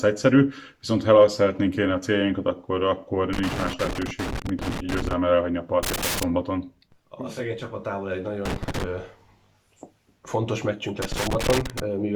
egyszerű, viszont ha el szeretnénk kérni a céljainkat, akkor, akkor nincs más lehetőség, mint hogy győzelme elhagyni a parkettet szombaton. A szegény csapatával egy nagyon ö, fontos meccsünk lesz szombaton, mivel